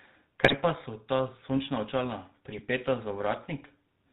Kaj pa so ta sončna očala, pripeta za ovratnik?